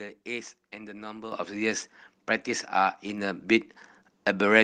that age and the number of years practice are in a bit